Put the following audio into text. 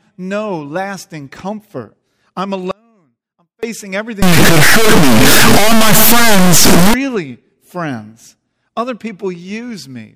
no lasting comfort. I'm alone. facing everything that could hurt me. Are my friends really friends? Other people use me